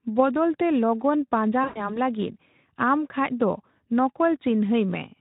ᱵᱚᱫᱚᱞᱛᱮ, ᱞᱚᱜᱚᱱ ᱯᱟᱸᱡᱟ ᱞᱟᱹᱜᱤᱫ ᱟᱢ ᱠᱷᱟᱡ ᱫᱚ ᱱᱚᱠᱚᱞ ᱪᱤᱱᱦᱟᱹᱭ ᱢᱮ ᱾